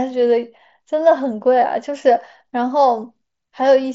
是觉得真的很贵啊，就是然后还有一